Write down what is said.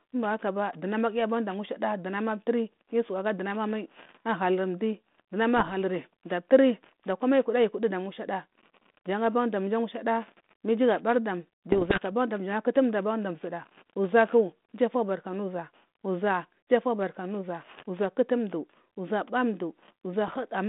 umbahakaba dunamada bandam musha mturi yu suwa ga dunamai ahuhurmdi dunama haluri mdu mtori komi ayukudu yakudu dam musha janbandam mushada mas ijugabardam jaugakiban dam jan kutumdu ban zudu uzaku iju sobarka anuza uza ijufobarka anuza zakutumdu uza abamdu uza